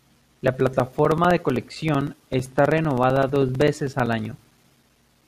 La plataforma de colección está renovada dos veces al año.